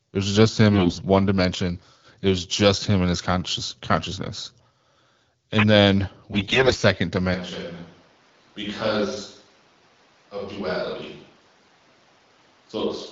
It was just him. It was one dimension. It was just him and his conscious consciousness. And then we get a second dimension because of duality. So it